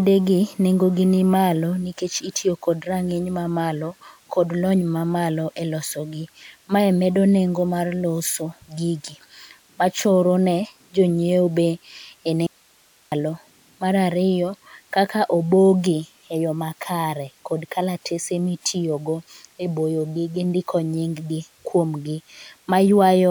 Jakedegi nengo gi ni malo nikech itiyo kod rang'iny mamalo kod lony mamalo e loso gi, mae medo nengo mar loso gigi , achoro ne jonyiewo bei nengo mamalo. Mar ariyo, kaka obogi e yoo makare kod kalatese mitiyo go e boyo gi gi ndiko nying gi kuom gi maywayo